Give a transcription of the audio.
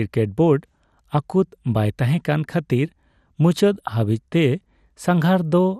cricket board ᱟᱹᱠᱩᱛ ᱵᱟᱭ ᱛᱟᱦᱮᱠᱟᱱ ᱠᱷᱟᱹᱛᱤᱨ ᱢᱩᱪᱟᱹᱫ ᱦᱟᱹᱵᱤᱪᱛᱮ ᱥᱟᱝᱜᱷᱟᱨ ᱫᱚ